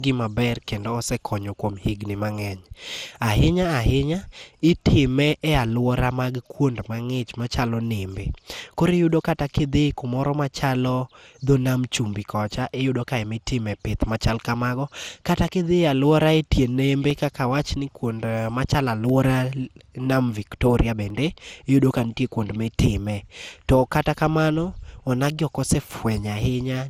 gima ber kendo osekonyo kuom higni mang'eny. Ahinya ahinya itime e aluora mag kund mang'ich machalo nembe, koro iyudo kata kidhi kumoro machalo tho nam chumbi kocha iyudo ka ema itime pith machalo kamago, kat kidhi aluora e tie nembe kaka awach ni kuond machalo aluora nam victoria bende iyudo ni nitie kuod mitime ,to kata kamano onagi ok osefwenyo ahinya